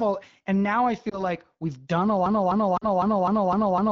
all, and now I feel like we've done a lot